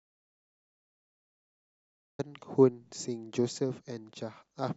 Chan Khun Sing Joseph and Jaa